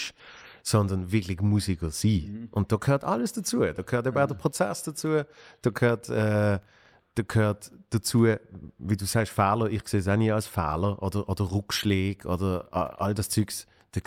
sondern wirklich Musiker sein. Mhm. Und da gehört alles dazu. Da gehört eben auch der Prozess dazu. Da gehört, äh, da gehört dazu, wie du sagst, Fehler, ich sehe es auch nie als Fehler oder, oder Rückschläge oder äh, all das Zeugs, da